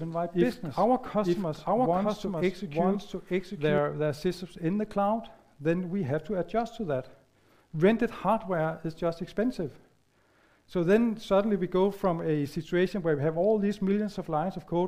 by business if our customers wants to execute their, their systems in the cloud, then we have to adjust to that. Rented hardware is just expensive. So then suddenly we go from a situation where we have all these millions of lines of code